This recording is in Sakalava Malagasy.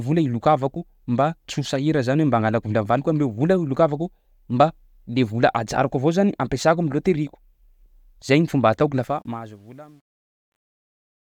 vola ilokavako mba tsy ho sahira zany hoe mba angala vola valiko aho omeo vola aho ilokavako mba le vola ajariko avao zany ampiasako am'lôteriako. Zay gny fomba ataoko lafa majazo vola am'lôteria aho.